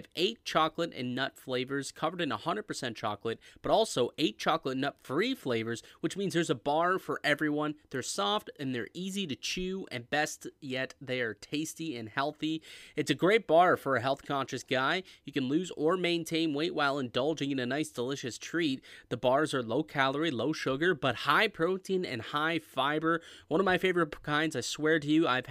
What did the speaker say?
have eight chocolate and nut flavors covered in 100% chocolate, but also eight chocolate nut free flavors, which means there's a bar for everyone. They're soft and they're easy to chew, and best yet, they are tasty and healthy. It's a great bar for a health conscious guy. You can lose or maintain maintain weight while indulging in a nice, delicious treat. The bars are low calorie, low sugar, but high protein and high fiber. One of my favorite kinds, I swear to you, I've